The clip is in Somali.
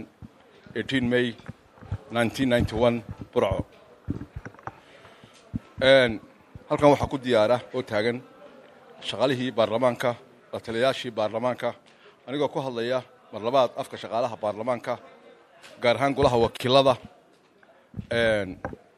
may burco halkan waxaa ku diyaara oo taagan shaqaalihii baarlamaanka la taliyayaashii baarlamaanka anigoo ku hadlaya mar labaad afka shaqaalaha baarlamaanka gaar ahaan golaha wakiilada